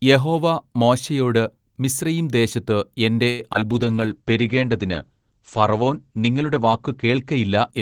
യഹോവ മോശെയോട് മിസ്രയീംദേശത്ത് എന്റെ അത്ഭുതങ്ങൾ പെരുകേണ്ടതിന് ഫറവോൻ നിങ്ങളുടെ വാക്കു കേൾക്കയില്ല